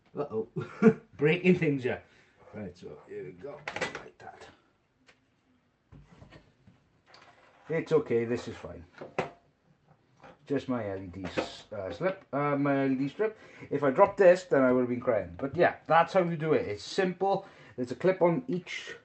breaking things here. Right, so here we go, like that. It's okay, this is fine just my LED uh, slip, uh, my LED strip. If I dropped this, then I would have been crying. But yeah, that's how you do it. It's simple. There's a clip on each